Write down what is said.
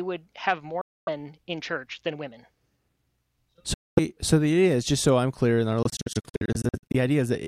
would have more men in church than women. So the so the idea is just so I'm clear and our listeners are clear is that the idea is that